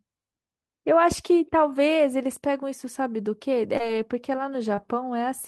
Eu acho que talvez eles pegam isso, sabe do quê? É, porque lá no Japão é assim,